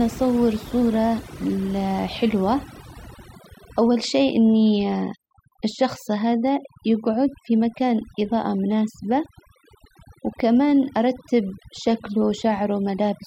اصور صورة حلوة اول شئ اني الشخص هذا يجعد في مكان اضاءة مناسبة وكمان ارتب شكله وشعره ملابسه